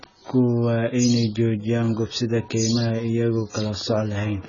Dadku waa inay joojiyaan gubista kaymaha iyagoon kala sooc lahayn.